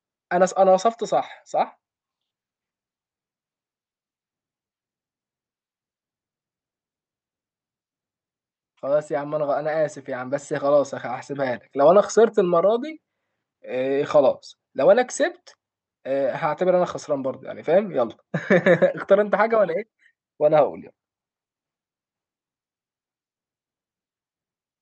انا انا وصفت صح صح خلاص يا عم انا غ- انا اسف يا عم بس خلاص هخ- هحسبها لك لو انا خسرت المرة دي آه خلاص لو انا كسبت آه هعتبر انا خسران برضه يعني فاهم يلا اختار انت حاجه وانا ايه وانا هقول يلا